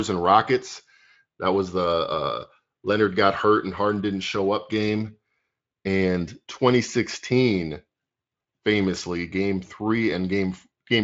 and Rockets. That was the uh, Leonard got hurt and Harden didn't show up game. And 2016, famously, game three and game game